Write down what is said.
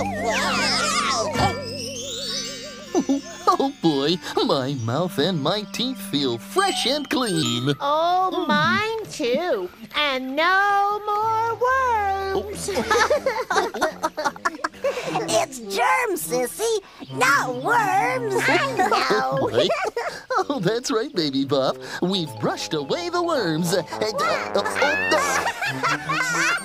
whoa. Oh, oh boy, my mouth and my teeth feel fresh and clean. Oh, mm. mine too. And no more worms. Oh. it's germs, sissy, not worms. I oh, know. Oh, oh, that's right, baby Bob. We've brushed away the worms. Uh, oh,